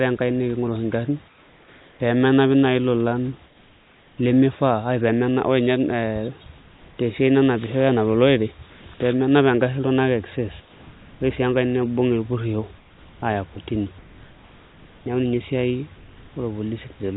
enkae naa kingor naaji nkarin pee menap naaji lolan lemifaa ,ore ninye tesiai nanapishoi anap olorere pee menap engari iltunganak excess ore sii enkae naa pee eibung irpurisho aaya kotini neeku ninye esiai orpolisi tele